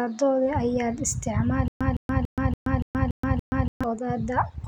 Xaaladodee ayaad isticmaali odhaahda